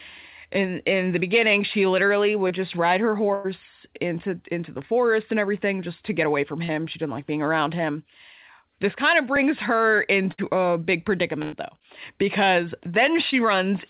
in in the beginning, she literally would just ride her horse into into the forest and everything just to get away from him. She didn't like being around him. This kind of brings her into a big predicament though, because then she runs